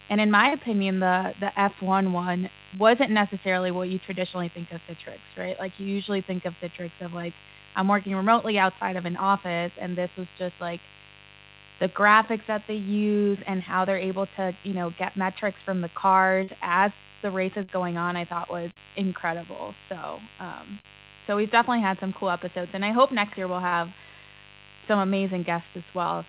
And in my opinion, the the F1 one wasn't necessarily what you traditionally think of Citrix, right? Like you usually think of Citrix of like I'm working remotely outside of an office and this was just like the graphics that they use and how they're able to, you know, get metrics from the cars as the race is going on, I thought was incredible. So, um so we've definitely had some cool episodes and I hope next year we'll have some amazing guests as well.